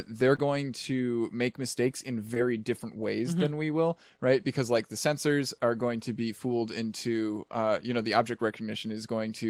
they're going to make mistakes in very different ways mm-hmm. than we will, right? Because like the sensors are going to be fooled into, uh, you know, the object recognition is going to